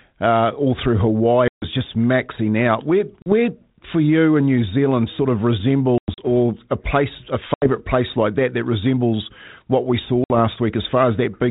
uh, all through Hawaii was just maxing out. Where where for you in New Zealand sort of resembles or a place a favourite place like that that resembles what we saw last week as far as that big